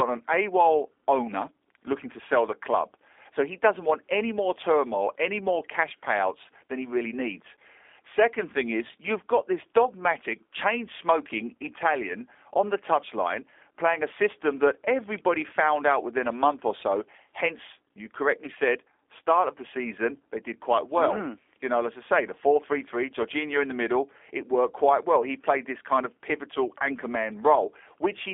got an AWOL owner looking to sell the club. So he doesn't want any more turmoil, any more cash payouts than he really needs. Second thing is, you've got this dogmatic, chain smoking Italian on the touchline playing a system that everybody found out within a month or so. Hence, you correctly said, Start of the season, they did quite well. Mm. You know, as I say, the 4 3 3, Jorginho in the middle, it worked quite well. He played this kind of pivotal anchor man role, which he